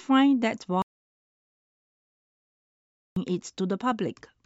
find that wildlife its to the public